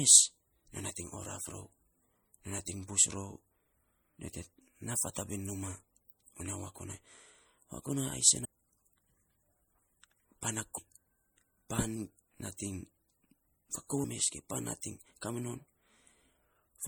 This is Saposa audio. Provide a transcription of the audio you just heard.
mes nyo nating oraav rou, nyo nating bus rou nyo te naa fatabin numaa unya wakunai. Wakunai ai isena pana pan nating fakour mes ge pan nating kaminon fo